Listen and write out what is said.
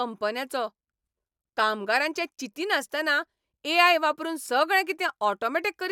कंपन्यांचो. कामगारांचें चिंतिनासतना ए.आय. वापरून सगळें कितें ऑटोमॅटिक करीत